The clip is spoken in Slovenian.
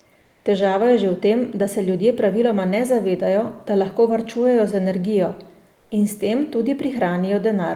Težava je že v tem, da se ljudje praviloma ne zavedajo, da lahko varčujejo z energijo in s tem tudi prihranijo denar.